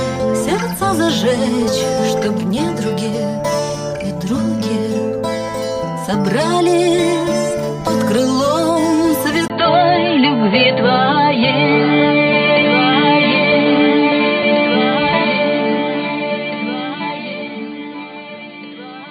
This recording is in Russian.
собрали